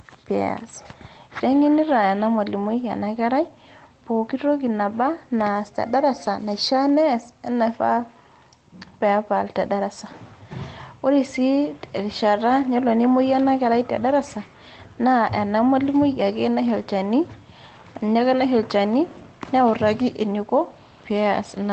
peas. Iteng'enita ena malimui enakerai, pooki toki naba naas tedarasa, naishaa nees onaifaa pepal tedarasa. Ore si erishata nelo nemoyu enakerai tedarasa, naa ena malimui ake naisho olchani, ninye ake naisho olchani neutaki eniko, pees. Ina